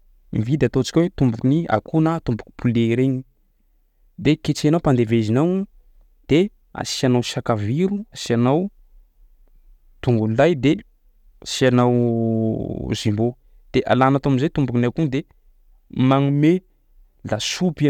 mividy ataontsika hoe tomboky ny akoho na tomboky poulet regny de ketrehinao ampandevezinao de asianao sakaviro, asianao tongolo lay de asianao jumbo de alanao tao am'zay tomboky ny akoho de magnome lasopy